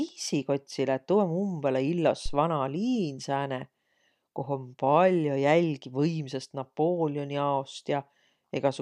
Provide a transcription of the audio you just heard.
Pariisi kotsilõ, et tuu om umbõlõ illos vana liin, sääne, koh om pall'o jälgi võimsast Napoleoni aost ja